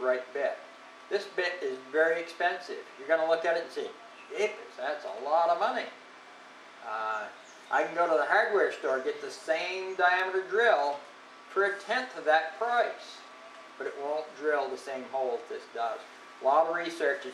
right bit. This bit is very expensive. You're going to look at it and see, jeepers, that's a lot of money. Uh, I can go to the hardware store get the same diameter drill for a tenth of that price. But it won't drill the same holes this does. A lot of research has